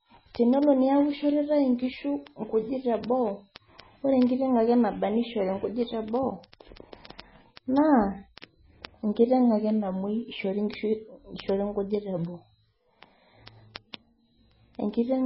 tenelo metaa kishoitae nkishu nkujit teboo naa ore enkiteng naishoru nkujit teboo naa enkiteng ake namwoi eishori nkujit teboo ,enkiteng